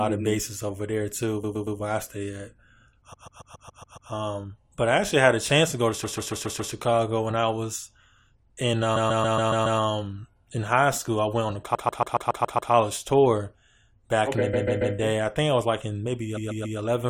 lot mm-hmm. of bases over there too, where I stay at. Um, but I actually had a chance to go to Chicago when I was in um, in high school. I went on a college tour back okay. in the day. I think I was like in maybe 11th